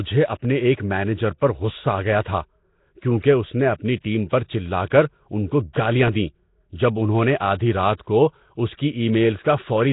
مجھے اپنے ایک مینیجر پر غصہ آ گیا تھا کیونکہ اس نے اپنی ٹیم پر چلا کر ان کو گالیاں دیں جب انہوں نے آدھی رات کو اس کی ای میلز کا فوری